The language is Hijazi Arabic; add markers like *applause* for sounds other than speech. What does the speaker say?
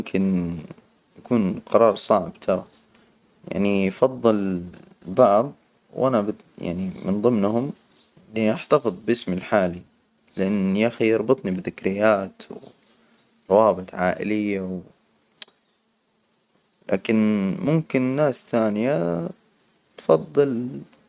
ممكن يكون قرار صعب، ترى يعني يفضل البعض، وأنا *unintelligible* يعني من ضمنهم إني أحتفظ باسمي الحالي، لأن يا أخي يربطني بذكريات و روابط عائلية و *hesitation* لكن ممكن ناس ثانيه تفضل